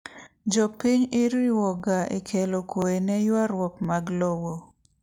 Jopiny iriwoga ekelo kwee ne yuaruok mag lowo.